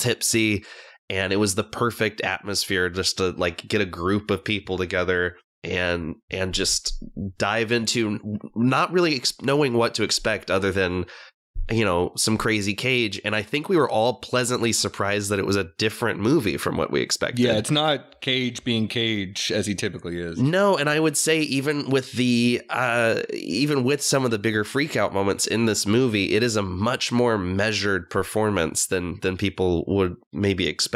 tipsy, and it was the perfect atmosphere just to like get a group of people together and and just dive into not really ex- knowing what to expect other than you know, some crazy cage. And I think we were all pleasantly surprised that it was a different movie from what we expected. Yeah, it's not Cage being Cage as he typically is. No, and I would say even with the uh even with some of the bigger freakout moments in this movie, it is a much more measured performance than than people would maybe expect